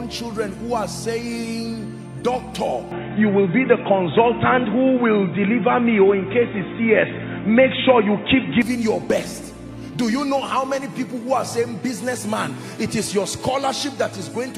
children who are saying, doctor, you will be the consultant who will deliver me or in case it's CS, make sure you keep giving your best. Do you know how many people who are saying, businessman, it is your scholarship that is going